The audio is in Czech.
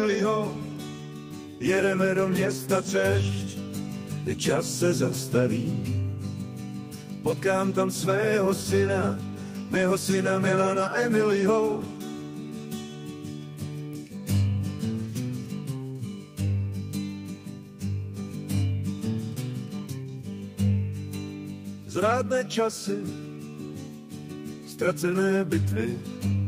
Emiliho. Jedeme do města třech, kde čas se zastaví. Potkám tam svého syna, mého syna Milana Emilyho. zrádné časy, ztracené bitvy,